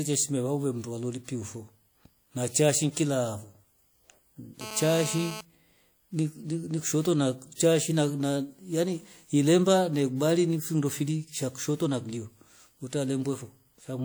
shime vanguwe mndwa mloli pyufo na cha shinkilavo mbe chashi ni- ni- nikushoto na kuchashi na- na- nayani ilemba nekubarini findo firi sha kushoto na kuliwa utale mbwevo fya